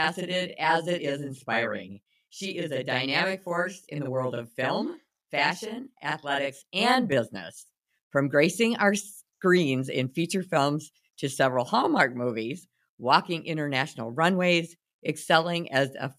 as it is inspiring. She is a dynamic force in the world of film, fashion, athletics, and business. From gracing our screens in feature films to several Hallmark movies, walking international runways, excelling as a